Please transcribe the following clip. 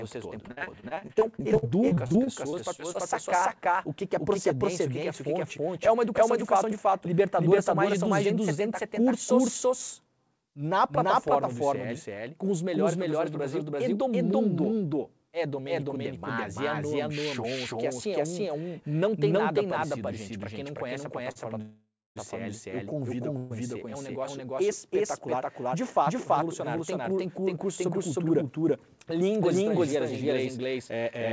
vocês o tempo todo, né? Então, educa as pessoas para a pessoa sacar o que, que é procedência, o que, que é fonte. É uma educação de fato libertadora, são mais de 270 cursos na plataforma do ICL, com os melhores professores do Brasil e do mundo é Domenico De Masi, é Noam Chons, que é assim é um. Não tem nada parecido, gente. Para quem não conhece a plataforma do ICL, eu convido a conhecer. É um negócio espetacular, de fato, revolucionário. Tem, cur, tem curso sobre cultura. Línguas estrangeiras, inglês, é, é,